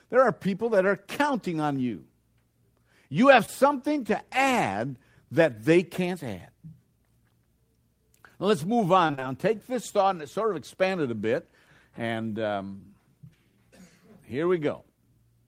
there are people that are counting on you. You have something to add that they can't add. Now, let's move on now. Take this thought and it sort of expanded a bit. And um, here we go.